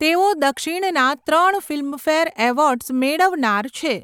તેઓ દક્ષિણના ત્રણ ફિલ્મફેર એવોર્ડ્સ મેળવનાર છે.